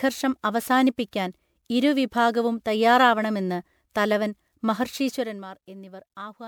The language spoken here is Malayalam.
സംഘർഷം അവസാനിപ്പിക്കാൻ ഇരു വിഭാഗവും തയ്യാറാവണമെന്ന് തലവൻ മഹർഷീശ്വരന്മാർ എന്നിവർ ആഹ്വാനം